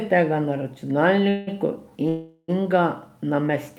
ga na računalniku in ga namestite.